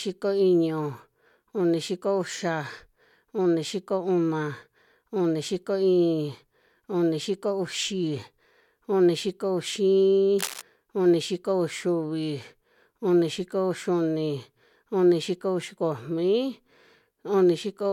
xiko iñu, uni xiko uxa, uni xiko una, uni xiko i'in, uni xiko uxi, uni xiko uxi iin, uni xiko uxiuvi, uni xiko uxiuni, uni xiko uxi komi, uni xiko